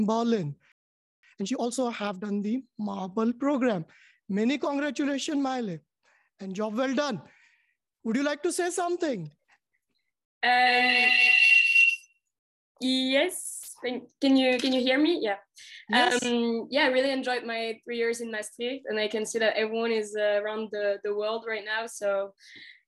Berlin. And she also have done the Marble program. Many congratulations, Miley, and job well done. Would you like to say something? Uh, yes. Can you can you hear me? Yeah. Yes. Um, yeah, I really enjoyed my three years in Maastricht, and I can see that everyone is uh, around the, the world right now. So,